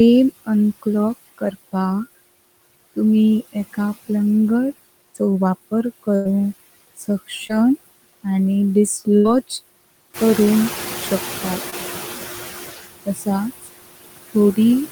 Drain unclog करपाक तुम्ही एका प्लंजर चो वापर करून सक्शन आणी डिसलॉज करुंक शकतात। तसच थोडी